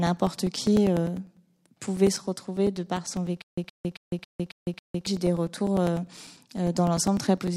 n'importe qui euh, pouvait se retrouver de par son vécu. j'ai des retours dans l'ensemble très